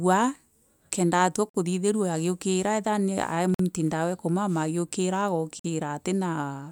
ûgwaa kenda atwa kûthithûrûa agiûkiria kethira namûnti dawa ya kûmama agûikira agaûkira afina